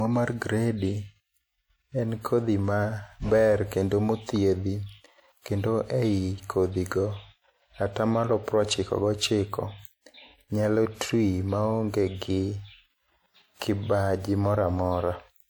mar gredi en kodhi maber kendo mothiedhi kendo ei kodhi go, ka atamalo prochiko gochiko nyalo tii maonge gi kibaji moramora.